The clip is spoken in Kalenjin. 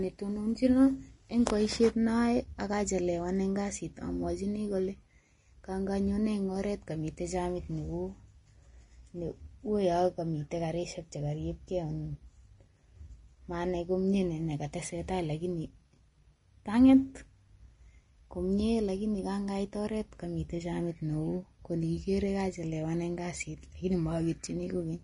netononchino eng boisiet noae akachelewan eng kasit amwachini kole, kanganyone eng oret kamite jamit neo ne uyo kamite garishek chekaryepkei anyun. Manai komye ne nekatestai lakini kang'et komye lakini kangaite oret kamite jamit neo koni igere kachelewan kasit lakini moketchini kogeny.